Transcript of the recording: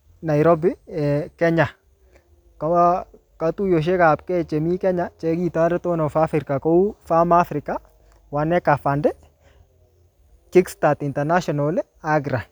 Nairobi um Kenya. Katuyoshekapke chemii Kenya, che kitoret Horn of Africa kou, Farm Africa, One Acre Fund, Kick Start International akra,